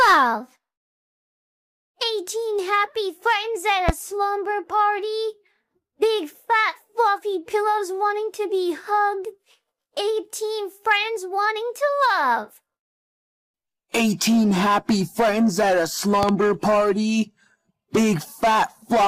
love. 18 happy friends at a slumber party. Big fat fluffy pillows wanting to be hugged. 18 friends wanting to love. 18 happy friends at a slumber party big fat